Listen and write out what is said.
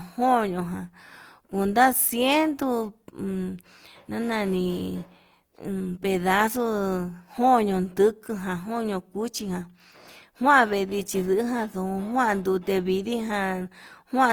koño ján onda ciento uun ndanani, uun pedaxo koño ndujujan joño cuchi jan njuan nduu dichi ndujan duu onjuan ndute vidii ján, njuan